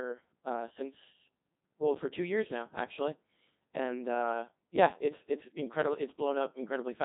uh, since well for two years now actually, and uh, yeah, it's it's incredible. It's blown up incredibly